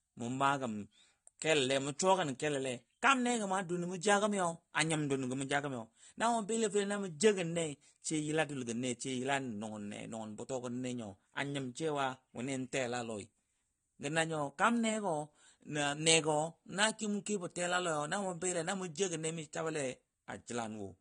sai nʊn dʊlgəno le yila buto gəno le a nyim cewa telalɔi, nego namʊ kebo telaloi mishi tabale ajəlanwɔ